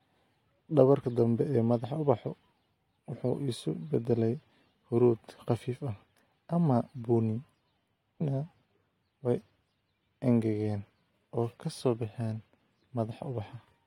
Dhabarka dambe ee madaxa ubaxu wuxuu isu beddelay huruud khafiif ah ama bunni, way engegeen oo ka soo baxeen madaxa ubaxa."